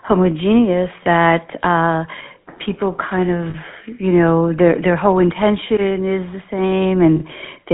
homogeneous that uh, people kind of, you know, their, their whole intention is the same and